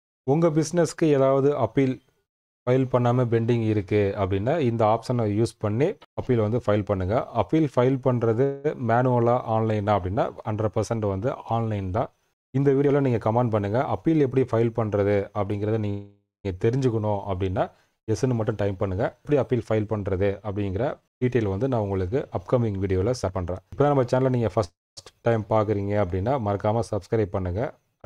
உங்கள் பிஸ்னஸ்க்கு ஏதாவது அப்பீல் ஃபைல் பண்ணாமல் பெண்டிங் இருக்குது அப்படின்னா இந்த ஆப்ஷனை யூஸ் பண்ணி அப்பீல் வந்து ஃபைல் பண்ணுங்கள் அப்பீல் ஃபைல் பண்ணுறது மேனுவலாக ஆன்லைனாக அப்படின்னா ஹண்ட்ரட் பர்சன்ட் வந்து ஆன்லைன் தான் இந்த வீடியோவில் நீங்கள் கமெண்ட் பண்ணுங்கள் அப்பீல் எப்படி ஃபைல் பண்ணுறது அப்படிங்கிறத நீங்கள் தெரிஞ்சுக்கணும் அப்படின்னா எஸ்ன்னு மட்டும் டைம் பண்ணுங்கள் எப்படி அப்பீல் ஃபைல் பண்ணுறது அப்படிங்கிற டீட்டெயில் வந்து நான் உங்களுக்கு அப்கமிங் வீடியோவில் ஷேர் பண்ணுறேன் இப்போ தான் நம்ம சேனலை நீங்கள் ஃபஸ்ட் டைம் பார்க்குறீங்க அப்படின்னா மறக்காமல் சப்ஸ்கிரைப் பண்ணுங்கள்